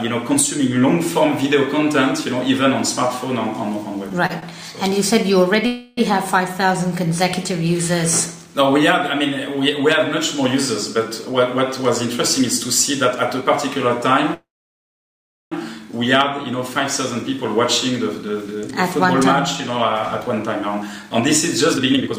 you know, consuming long-form video content, you know, even on smartphone, on, on, on web. Right. So. And you said you already have 5,000 consecutive users no, we have, I mean, we, we have much more users, but what, what was interesting is to see that at a particular time, we had you know 5,000 people watching the, the, the, football match you know at, one time and, and, this is just the beginning because